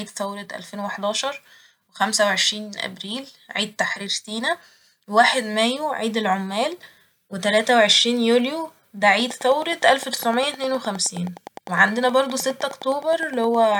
ثورة ألفين وحداشر وخمسة وعشرين أبريل عيد تحرير سينا ، واحد مايو عيد العمال وتلاتة وعشرين يوليو ده عيد ثورة ألف تسعمية اتنين وخمسين ، وعندنا برضه ستة أكتوبر اللي هو